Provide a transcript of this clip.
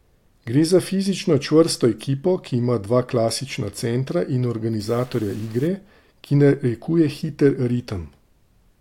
Gre za fizično čvrsto ekipo, ki ima dva klasična centra in organizatorja igre, ki narekuje hiter ritem.